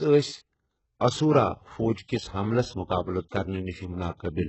ٲسۍ اسورا فوج کِس حملس مقابلہٕ کرنہٕ نِش ناقٲبِل۔